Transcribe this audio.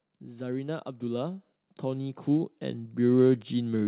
Zarinah Abdullah Tony Khoo and Beurel Jean Marie